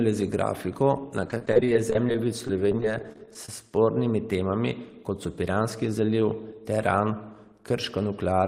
z grafiko, na kateri je zemljevid Slovenije s spornimi temami, kot so Piranski zaliv, teran, krška nuklearka